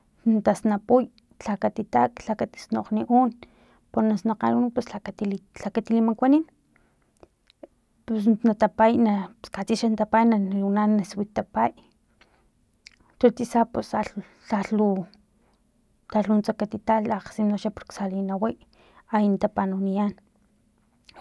na tasnapuy lha kati tak lha katisnukgt un panasnokgan un pus lhatati lhakatilimakuanin pus natapay pus katsisa xa na tapay na liwana na swit tapay cho tsisa pus lhalhlu lhalhlu nuntsa katital tlakgtse proxalin naway ay na tapanuniyan